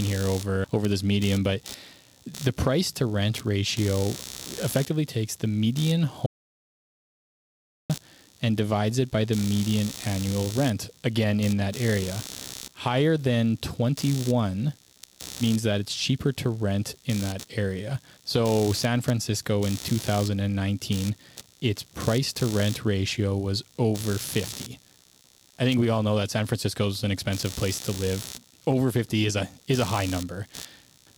here over over this medium. But the price to rent ratio effectively takes the median home and divides it by the median annual rent again in that area. Higher than 21 means that it's cheaper to rent in that area. So San Francisco in 2019, its price to rent ratio was over 50. I think we all know that San Francisco is an expensive place to live. Over 50 is a is a high number.